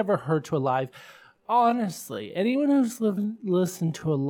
ever heard to a live, honestly, anyone who's li- listened to a